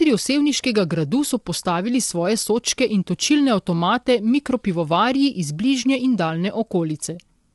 sevniškega gradu so postavili svoje sodčke in točilne avtomate mikropivovarji iz bližnje in daljne okolice.